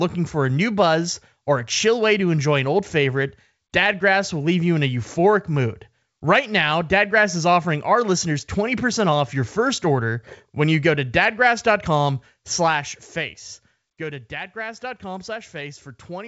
looking for a new buzz or a chill way to enjoy an old favorite, Dadgrass will leave you in a euphoric mood. Right now, Dadgrass is offering our listeners 20% off your first order when you go to dadgrass.com slash face. Go to dadgrass.com slash face for 20%